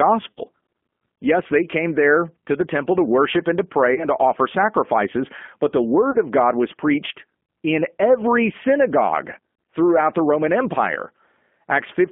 gospel. Yes, they came there to the temple to worship and to pray to offer sacrifices, but the word of God was preached in every synagogue throughout the Roman Empire. Acts